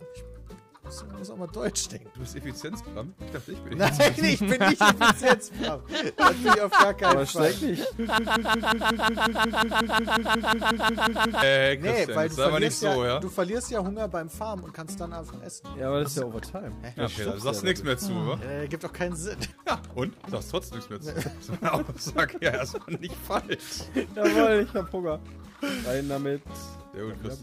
Ich Du musst auch mal Deutsch denken. Du bist Effizienzbram? Ich dachte, ich bin Nein, ich bin nicht Effizienzbram. das bin ich auf gar keinen Aber Fall. Steig nicht, hey, Christian, nee, weil du das nicht so, ja, ja, Du verlierst ja Hunger beim Farmen und kannst dann einfach essen. Ja, aber das, ist ja Overtime. Hä? Ja, okay, da sagst du nichts mehr zu, wa? Äh, gibt doch keinen Sinn. Ja, und? Du sagst trotzdem nichts mehr zu. Das Aussage ja das war nicht falsch. Jawohl, ich hab Hunger. Rein damit. Sehr gut, Christian.